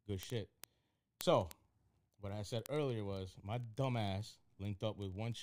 good shit. So, what I said earlier was my dumbass linked up with one